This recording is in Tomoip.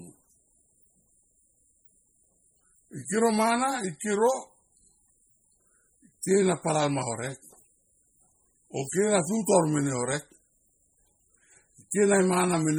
ike ro mana ike ro ike na pa lal ma horek o kena tutor mene horek ike na e mana me